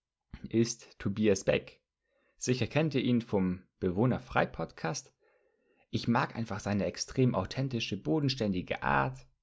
ist Tobias Beck. Sicher kennt ihr ihn vom Bewohnerfrei-Podcast. Ich mag einfach seine extrem authentische, bodenständige Art,